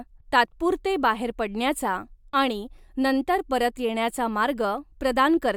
तात्पुरते बाहेर पडण्याचा आणि नंतर परत येण्याचा मार्ग प्रदान